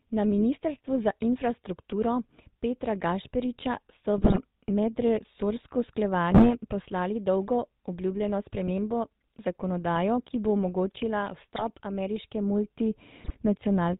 Na ministrstvu za infrastrukturo Petra Gašperšiča so v medresorsko usklajevanje poslali dolgo obljubljeno spremembo zakonodajo, ki bo omogočila vstop ameriške multinacionalke